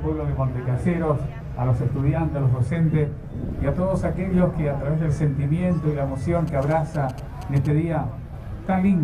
pueblo de Montecaseros, a los estudiantes, a los docentes y a todos aquellos que a través del sentimiento y la emoción que abraza en este día tan lindo